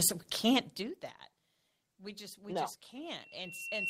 just we can't do that we just we no. just can't and and still